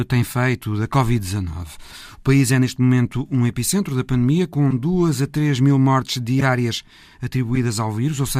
tem feito da Covid-19. O país é neste momento um epicentro da pandemia, com 2 a 3 mil mortes diárias atribuídas ao vírus, ou